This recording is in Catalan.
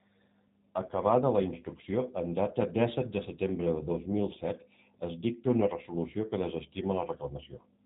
Acabada la instrucció, en data dèsset de setembre de dos mil set es dicta una resolució que desestima la reclamació.